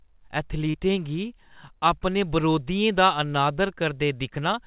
एथलीटें गी अपने बरोधियें दा अनादर करदे दिक्खना